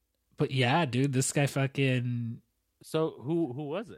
but yeah, dude, this guy fucking so who who was it?